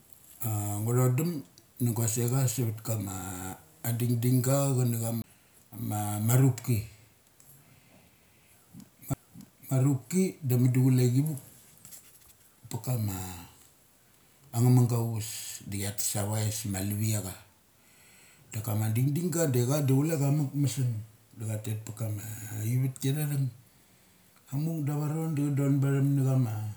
A ngu thodum na ngu secha savat kama ading ding ga chana chama marupki. Marupki da mudu chule chivuk pukama angngamanga avus da chia tes avais ma aliviacha. Da kama dingding ga da cha du cule cha muk masung da cha tet pa kama aivatki athatung. Muk da avaronda cha don bathum na chama